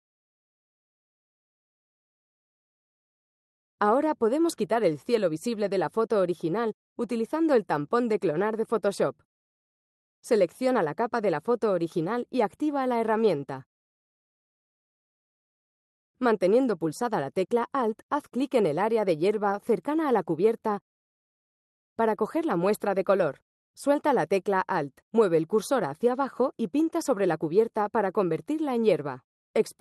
Ahora podemos quitar el cielo visible de la foto original utilizando el tampón de clonar de Photoshop. Selecciona la capa de la foto original y activa la herramienta. Manteniendo pulsada la tecla Alt, haz clic en el área de hierba cercana a la cubierta para coger la muestra de color. Suelta la tecla Alt, mueve el cursor hacia abajo y pinta sobre la cubierta para convertirla en hierba.